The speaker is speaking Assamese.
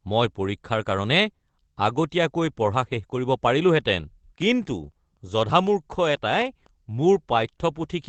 মই পৰীক্ষাৰ কাৰণে আগতীয়াকৈ পঢ়া শেষ কৰিব পাৰিলোহেঁতেন কিন্তু জধামূৰ্খ এটাই মোৰ পাঠ্যপুথিখিনি